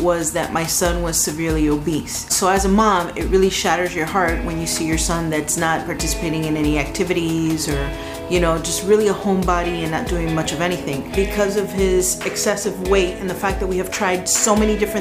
was that my son was severely obese. So as a mom, it really shatters your heart when you see your son that's not participating in any activities or you know, just really a homebody and not doing much of anything. Because of his excessive weight and the fact that we have tried so many different